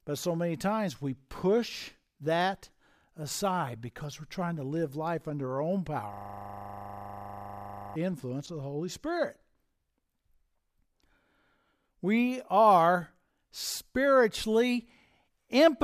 But so many times we push that aside because we're trying to live life under our own power influence of the Holy Spirit. We are spiritually